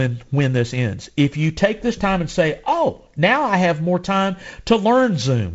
when when this ends. If you take this time and say, "Oh, now I have more time to learn Zoom,